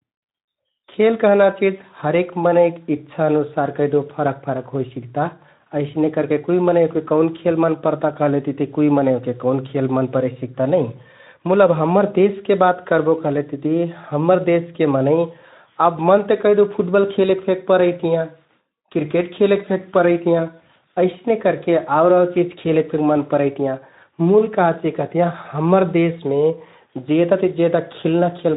खेल कहना चिज हरेक मनैंक इच्छा अनुसार कैहदेउ फरक फरक होइ सिकता । अइसने करके कुइ मनैं ओहके कौन खेल मन परता कहलेतिति कुइ मनैं ओहके कौन खेल मन परे सिक्ता नै मुल अब हम्मर देशके बात करबो कहलेतिति हम्मर देशके मनैं अब मन ते कैहदेउ फुटबल खेलेक फेक परैतियाँ । क्रिकेट खेलेक फेक परैतियाँ । अइसने करके आउर आउर चिझ फेक खेलेक मन परैतियाँ मुल काचिकहतियाँ हम्मर देशमे जेदा ति जेदा खिल्ना खेल